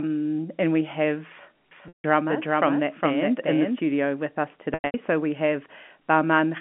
um, and we have drummer from that band in the studio with us today. So we have Bahman